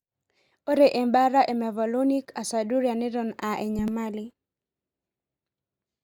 Ore embata e mevalonic aciduria neton aa enyamali.